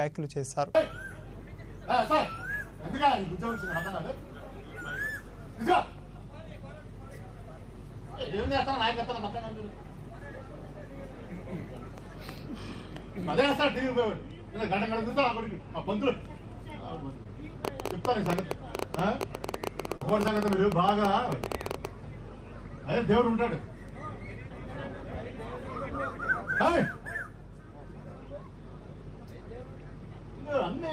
వ్యాఖ్యలు చేశారు ఇదిగా ఏం చేస్తాను నాయకత్వం పక్కన అదే వేస్తాడు టీవీ పోయాడు గంట గంట చూస్తా అక్కడికి ఆ బంతులు చెప్తాను ఈ సంగతి ఒకటి సంగతి మీరు బాగా అదే దేవుడు ఉంటాడు అన్ని